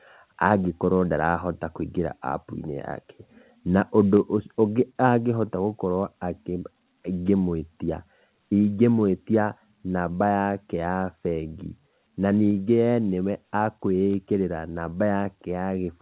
angĩkorwo ndarahota kũingĩra app -inĩ yake. Na ũndũ ũngĩ angĩhota gũkorwo akĩ ngĩmwĩtia, ingĩmwĩtia namba yake ya bengi na ningĩ e nĩwe ekwĩĩkĩrĩra namba yake ya